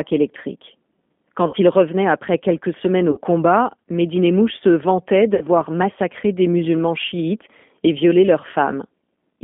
électrique. Quand il revenait après quelques semaines combat, Médine et Mouche se vantait d'avoir massacré des musulmans chiites et violé leurs femmes.